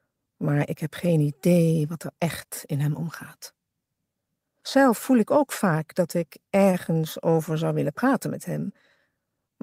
Maar ik heb geen idee wat er echt in hem omgaat. Zelf voel ik ook vaak dat ik ergens over zou willen praten met hem.